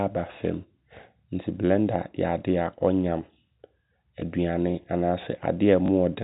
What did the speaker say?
ba fam. Nti blender yɛ adea ɔyam aduane anaasɛ adea mu ɔɔdene